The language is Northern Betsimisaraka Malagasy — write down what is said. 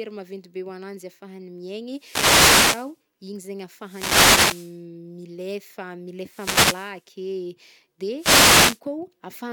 mavety be ho ananjy afahany miegny satriao igny zegny afahany m- milefa- milefa malaky e. De igny kô afahany